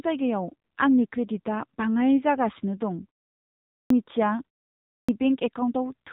जायगायाव आंनि क्रेडिटआ बाङाइ जागासिनो दं। मिथिया बेंक एकाउन्टाव